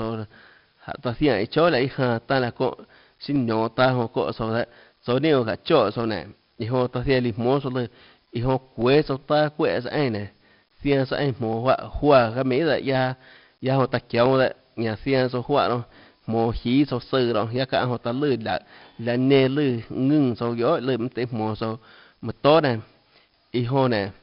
tsoå jánhå taã zianè chóà laå â janã tanâ aã çónhã siâ nionå taâ jonã çóhãtsouã dehâ tsoå ninâ juáhã çaâ choè tsouã nénå iã jonã aã ziaã líã jmónâ tsouã lùã iã joã çuéâ tsouã taâ çuéhã tsøã eínã nénå zianã tsøã eínã jmonå juáhã juáã çaâ minhà dehâ guiaâ guiaâ jonã taã çiónâ dehâ ñanã zianã tsouã juáhã nonê jmonå jíâ tsouã søã nonê guiaâ çáhã jonã taã lùã laùhå laã nenã lùã ðùnã tsouã guiohà lùã mønâ tøhê jmonå tsouã mønã tóà nenã iå jonã